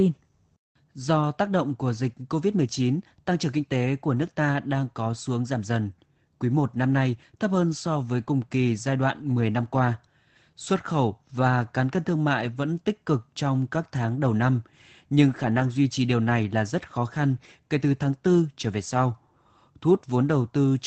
tin. Do tác động của dịch COVID-19, tăng trưởng kinh tế của nước ta đang có xuống giảm dần. Quý 1 năm nay thấp hơn so với cùng kỳ giai đoạn 10 năm qua. Xuất khẩu và cán cân thương mại vẫn tích cực trong các tháng đầu năm, nhưng khả năng duy trì điều này là rất khó khăn kể từ tháng 4 trở về sau. Thu hút vốn đầu tư